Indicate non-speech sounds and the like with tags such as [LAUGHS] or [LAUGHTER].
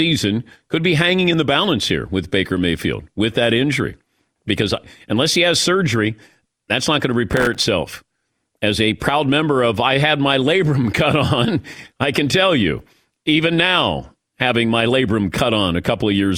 season could be hanging in the balance here with Baker Mayfield with that injury. Because unless he has surgery, that's not going to repair itself. As a proud member of I had my labrum [LAUGHS] cut on, I can tell you, even now, having my labrum cut on a couple of years